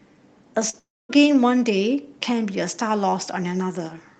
a star gained one day can be a star lost on another